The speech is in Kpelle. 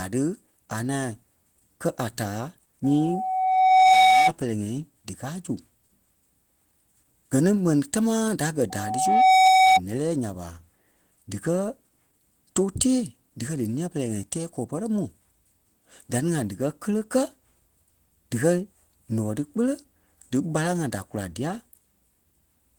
ti a ŋaŋ kɛ̀ a taa nyii dí nîa-pɛlɛɛ ŋai dikaa zu. Gɛ́ ni mɛni támaa da gɛ̀ daa ti su a nɛ́lɛɛ nya ɓa dikɛ tóu tee díkɛ dí nîa-pɛlɛɛ ŋai tɛɛ kɔlɔ pɔrɔŋ mu da-ní ŋai díkɛ kele kɛ̀ dikɛ ǹɔɔ ti kpele di m̀araŋ ŋai da kula dia